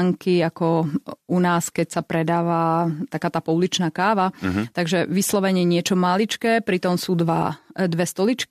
ako u nás, keď sa predáva taká tá pouličná káva. Uh-huh. Takže vyslovene niečo maličké, pritom sú dva, dve stoličky